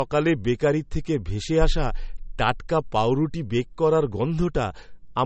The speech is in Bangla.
সকালে বেকারি থেকে ভেসে আসা টাটকা পাঁউরুটি বেক করার গন্ধটা